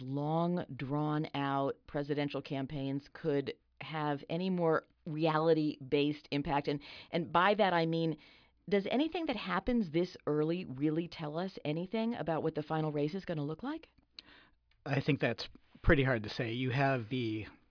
long drawn out presidential campaigns could have any more reality based impact? And and by that I mean does anything that happens this early really tell us anything about what the final race is going to look like? I think that's pretty hard to say. You have the